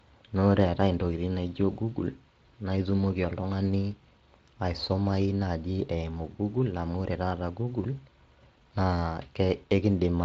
na ore eetae ntokitin naijo google na itumoki oltungani aisumai nai eimu google amu ore nai google na ekindim